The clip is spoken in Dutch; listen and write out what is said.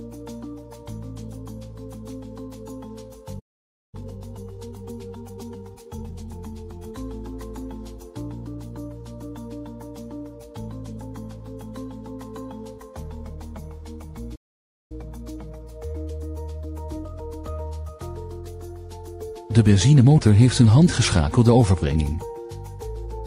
De benzinemotor heeft een handgeschakelde overbrenging.